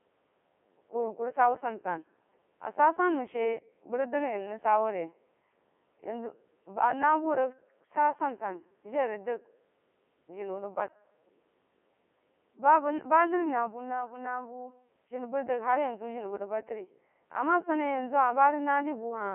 ku rig sah wu sansan a sah sonməng she məng rig dəng a nei mrig sah wu re yen zu bəng a na bu rí sah asansan jeí rig dəng jeni wu rig bad ba bəng ba neri na bu na bu na bu na bu jeni bəng dəng har yen zu jeni bəng rig bad trí ama suni a yen zu hah ba rig na de bu hah